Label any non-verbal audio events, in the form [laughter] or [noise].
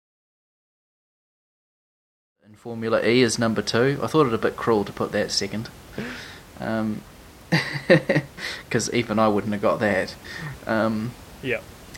The three point question was his car number in Formula E is number two. I thought it a bit cruel to put that second. Um, because [laughs] even I wouldn't have got that. Um, yeah.